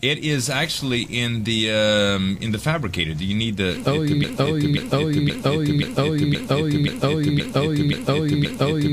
It is actually in the um, in the fabricator. Do you need the oh, it to yeah, be